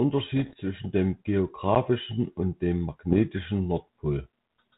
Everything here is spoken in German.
Unterschied zwischen dem geografischen und dem magnetischen Nordpol.